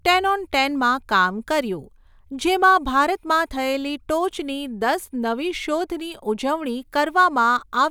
on ટેન'માં કામ કર્યું, જેમાં ભારતમાં થયેલી ટોચની દસ નવી શોધની ઉજવણી કરવામાં